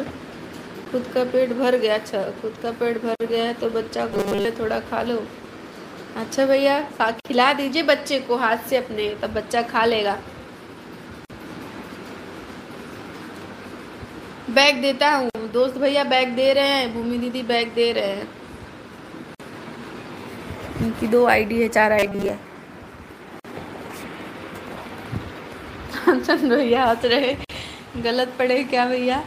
खुद का पेट भर गया अच्छा खुद का पेट भर गया है तो बच्चा को बोले थोड़ा खा लो अच्छा भैया खिला दीजिए बच्चे को हाथ से अपने तब बच्चा खा लेगा बैग देता हूँ दोस्त भैया बैग दे रहे हैं भूमि दीदी बैग दे रहे हैं इनकी दो आईडी है चार आईडी है चंद भैया हंस रहे गलत पड़े क्या भैया